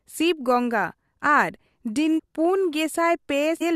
ᱥᱤᱵᱜᱚᱝᱜᱟ ᱟᱨ ᱰᱤᱱᱰᱤᱜᱩᱞ ᱯᱩᱱ ᱜᱮᱥᱟᱭ ᱯᱮ ᱤᱨᱟᱹᱞ